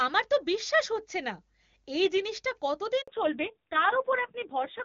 আমার তো বিশ্বাস হচ্ছে না এই জিনিসটা কতদিন চলবে তার ওপর আপনি ভরসা